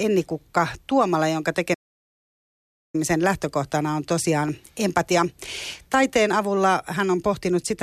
Ennikukka Tuomala, jonka tekemisen lähtökohtana on tosiaan empatia. Taiteen avulla hän on pohtinut sitä,